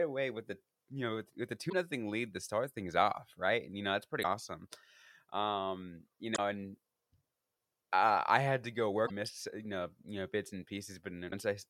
away with the you know with, with the two nothing lead to start things off, right? And you know that's pretty awesome. Um, you know, and uh, I had to go work missed you know you know bits and pieces. But you once I